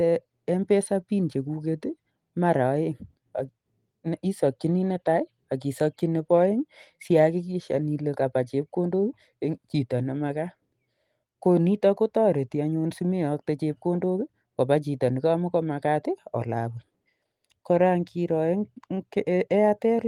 pin chekuket ii maraa oeng sihakikishan ilee kapaa chepkondook chito nemakat ko nitok anyun kotoreti simeyokchi chepkondook chito nemamakat koraa Airtel